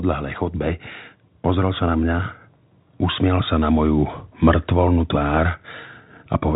odlahlej chodbe, pozrel sa na mňa, usmial sa na moju mŕtvolnú tvár a